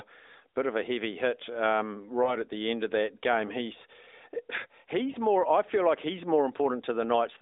bit of a heavy hit um, right at the end of that game. He's he's more. I feel like he's more important to the Knights